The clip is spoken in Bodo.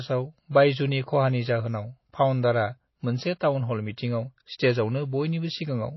बायजुनि खहानि जाहोनाव फाउन्डारआ मोनसे टाउनह'ल मिटिंआव स्टेजआवनो बयनिबो सिगांआव